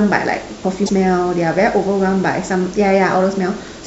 by like perfume smell they are very overwhelm by some yeah yeah all those smell